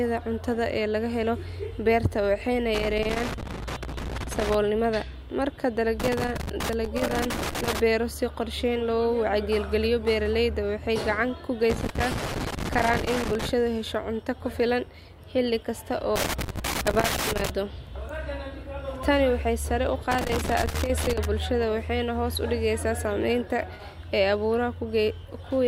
cuntada ee laga helo beerta waxayna yareeyaan saboolnimada. Marka dalagyadan la beero si qorshaysan oo loo wacyigeliyo beeraleyda waxay gacan ka geysan karaan in bulshadu hesho cunto ku filan xilli kasta oo abaar timaaddo. Tani waxay sare u qaadaysaa adkeysiga bulshada waxayna hoos u dhigtaa saameynta ay abaaruhu ku